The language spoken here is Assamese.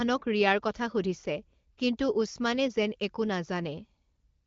ৰিয়াৰ কথা সুধিছে, কিন্তু উছমানে যেন একো নাজানে।